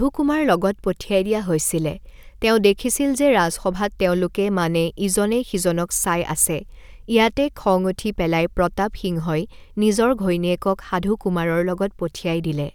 কুমাৰ লগত পঠিয়াই দিয়া হৈছিলে, তেওঁ দেখিছিল যে ৰাজসভাত তেওঁলোকে মানে ইজনে সিজনক চাই আছে ইয়াতে খং উঠি পেলাই প্ৰতাপ সিংহই নিজৰ ঘৈণীয়েকক সাধু কুমাৰৰ লগত পঠিয়াই দিলে